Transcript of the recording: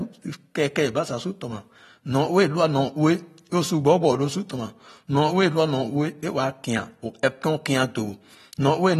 kee kee ba sa su tɔn ma norue é lua norue é osu gboe gboe wo su tɔn ma noure é nwa noure é waa kia o ap ken o kia doo norue é